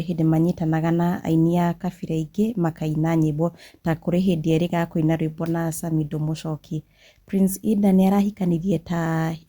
hĩndĩ manyitanaga na aini a kabira ingĩ makaina nyĩmbo ta kwĩ hĩndĩ merĩga kũina nyĩmbo na Samidoh Mũchoki. Prince Indah nĩarahikanirie ta